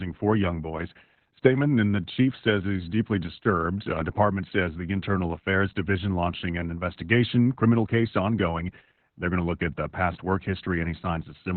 four young boys. Statement, and the chief says he's deeply disturbed. Uh, department says the Internal Affairs Division launching an investigation, criminal case ongoing. They're going to look at the past work history, any signs of similar